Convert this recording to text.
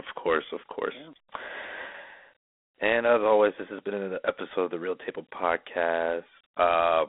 Of course, of course. Yeah. And as always, this has been another episode of the Real Table Podcast. Uh,